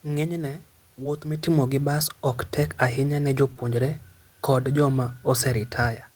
Ng'enyne, wuoth mitimo gi bas ok tek ahinya ne jopuonjre koda joma oseritaya.